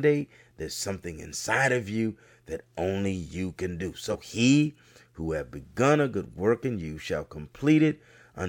There's something inside of you that only you can do. So he who have begun a good work in you shall complete it